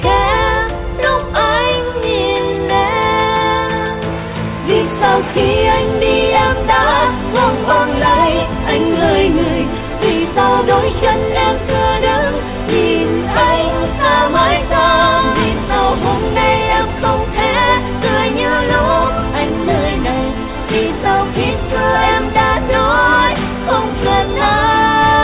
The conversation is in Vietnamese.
khẽ lúc anh nhìn em vì sao khi anh đi em đã không ôm lấy anh người người vì sao đôi chân em